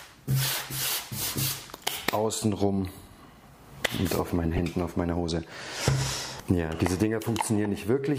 außenrum und auf meinen Händen, auf meiner Hose. Ja, diese Dinger funktionieren nicht wirklich.